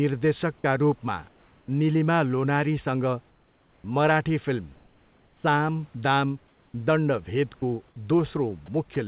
निर्देशकका रूपमा निलिमा लोनारीसँग मराठी फिल्म साम, दाम, दण्ड, भेदको दोस्रो मुख्य